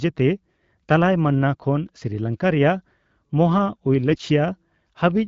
ᱚᱡᱮᱛᱮ ᱛᱟᱞᱟᱭᱢᱟᱱᱱᱟ ᱠᱷᱚᱱ ᱥᱨᱤᱞᱚᱝᱠᱟ ᱨᱮᱭᱟᱜ ᱢᱚᱦᱟ ᱩᱭᱞᱟᱪᱷᱪᱷᱤᱭᱟ ᱦᱟᱹᱵᱤᱡ